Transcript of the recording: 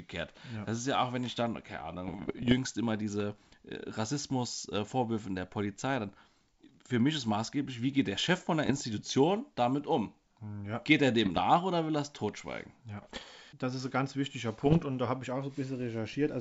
gekehrt. Ja. Das ist ja auch, wenn ich dann, keine Ahnung, jüngst immer diese äh, Rassismusvorwürfe äh, in der Polizei, dann für mich ist maßgeblich, wie geht der Chef von der Institution damit um? Ja. Geht er dem nach oder will er es totschweigen? Ja, das ist ein ganz wichtiger Punkt und da habe ich auch so ein bisschen recherchiert. Also